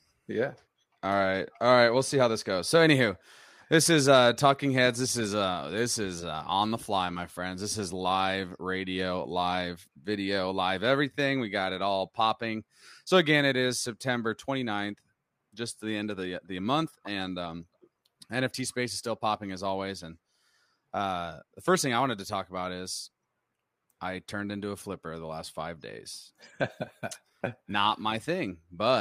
Yeah. All right. All right. We'll see how this goes. So, anywho, this is uh Talking Heads. This is uh this is uh, on the fly, my friends. This is live radio, live video, live everything. We got it all popping. So again, it is September 29th, just the end of the the month, and um NFT space is still popping as always. And uh the first thing I wanted to talk about is I turned into a flipper the last five days. not my thing. But